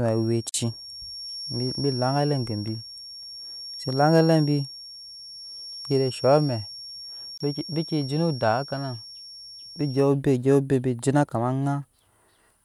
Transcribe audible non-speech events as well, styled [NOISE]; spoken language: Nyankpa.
we aweci bibi langale gebi bise langalebi bike je zhɔot amɛ bike bike [HESITATION] hakanan bi gyep obeh gyep obeh be jin kama anga